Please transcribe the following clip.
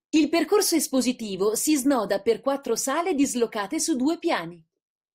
Il percorso espositivo si snoda per quattro sale dislocate su due piani.